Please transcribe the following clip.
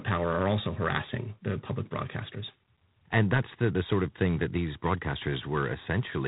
power are also harassing the public broadcasters. And that's the, the sort of thing that these broadcasters were essentially